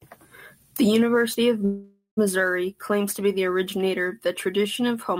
The University of Missouri claims to be the originator of the tradition of